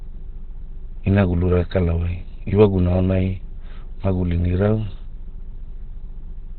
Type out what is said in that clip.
inagulura ga kalara wai, e wagumuna aonai, magulina irau.